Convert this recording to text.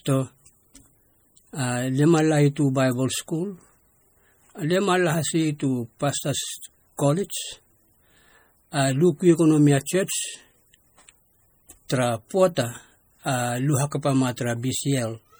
alia ma lai tu baibol skul, alia ma la has i tu pastos kolits, alu kui gono mei a tsiots tara poata alu hakapa ma tara bcl.